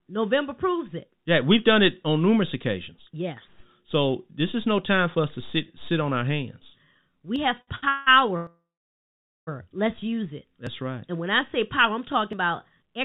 November proves it. Yeah, we've done it on numerous occasions. Yes. So this is no time for us to sit sit on our hands. We have power. Let's use it. That's right. And when I say power, I'm talking about